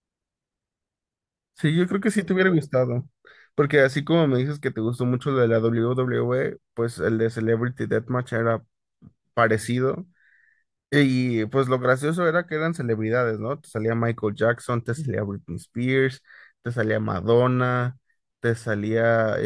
Sí, yo creo que sí te hubiera gustado, porque así como me dices que te gustó mucho lo de la WWE, pues el de Celebrity Deathmatch era parecido. Y pues lo gracioso era que eran celebridades, ¿no? Te salía Michael Jackson, te salía Britney Spears, te salía Madonna, te salía